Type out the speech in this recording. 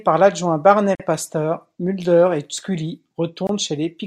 par l'adjoint Barney Paster, Mulder et Scully retournent chez les